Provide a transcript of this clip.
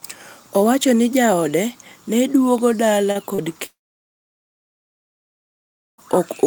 owacho ni jaode neduogo dala kod